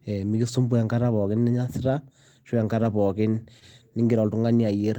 mikisumbua enkataa ningiraa